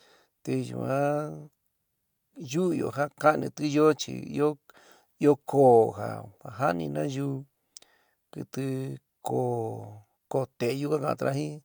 te yuan yu'uyo ja ka'anitɨ yoó chi ɨó ɨó koó ja ja'ani nayuú kiti koó koó te'eyu ka kantuna jin